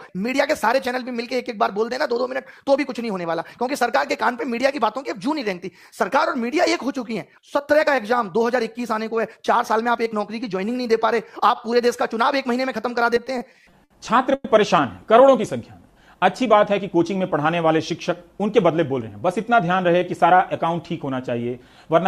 media के सारे channel भी मिलकर एक एक बार बोल देना दो दो मिनट तो भी कुछ नहीं होने वाला क्योंकि सरकार के कान पर मीडिया की बातों के इशू नहीं रहती सरकार और मीडिया एक हो चुकी है सत्रह का एग्जाम 2021 आने को है चार साल में आप एक नौकरी की ज्वाइनिंग नहीं दे पा रहे आप पूरे देश का चुनाव एक महीने में खत्म करा देते हैं छात्र परेशान है करोड़ों की संख्या में अच्छी बात है कि कोचिंग में पढ़ाने वाले शिक्षक उनके बदले बोल रहे हैं बस इतना ध्यान रहे कि सारा अकाउंट ठीक होना चाहिए वरना